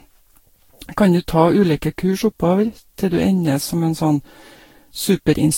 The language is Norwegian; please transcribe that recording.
kan du ta ulike kurs oppover til du ender som en sånn superinstruktør